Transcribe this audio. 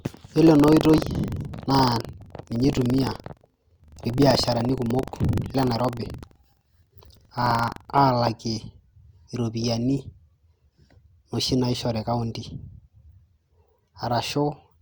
Iyiolo enoitoi na kitumia imbiasharani kumok le nairobi alakie ropiyani oshi naishori county, arashu